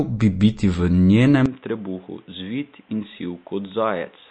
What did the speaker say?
bi biti v njenem trebuhu, zvit in siv kot zajec.